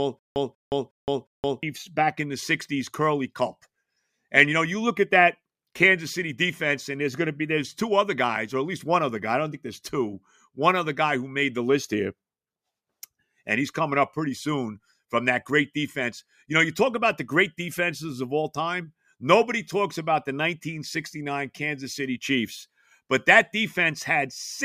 Chiefs back in the 60s, Curly Culp. And you know, you look at that Kansas City defense, and there's going to be there's two other guys, or at least one other guy. I don't think there's two. One other guy who made the list here and he's coming up pretty soon from that great defense. You know, you talk about the great defenses of all time. Nobody talks about the 1969 Kansas City Chiefs, but that defense had